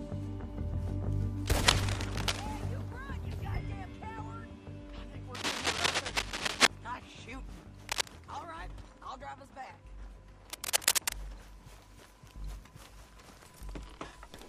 Hey, you run, you goddamn coward. I think we're good here, Arthur. Not ah, shoot. All right, I'll drive us back.